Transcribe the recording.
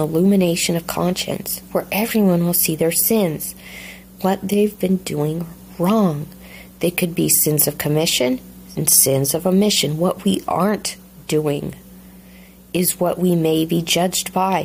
illumination of conscience where everyone will see their sins, what they've been doing wrong. They could be sins of commission and sins of omission. What we aren't doing is what we may be judged by,